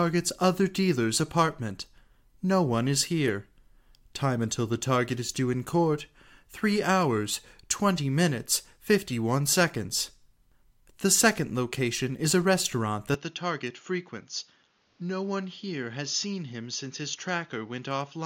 target's other dealer's apartment. No one is here. Time until the target is due in court 3 hours, 20 minutes, 51 seconds. The second location is a restaurant that the target frequents. No one here has seen him since his tracker went offline